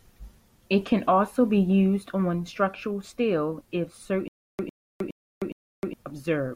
It can also be used on structural steel if certain observed.